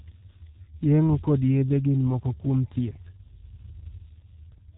Yeng'o kod yedhe gin moko kuom thieth.